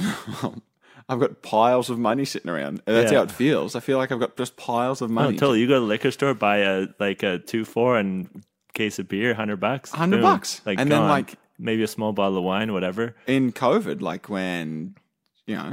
I've got piles of money sitting around. That's yeah. how it feels. I feel like I've got just piles of oh, money. totally. You go to the liquor store, buy a like a two four and case of beer, hundred bucks, hundred bucks, like and gone. then like maybe a small bottle of wine, whatever. In COVID, like when you know